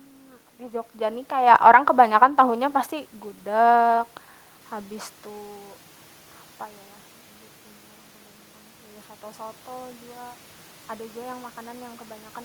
di jogja ni kaya orang kebanyakan tahu nya pasti gudek habis tu apa yo lah di jogja ni orang kebanyakan tu ya soto- soto jua ada jua yang makanan yang kebanyakan